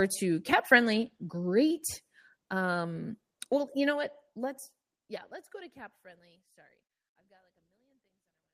to Cap Friendly. Great. Um, well, you know what? Let's yeah, let's go to cap friendly. Sorry, I've got like a million things that I want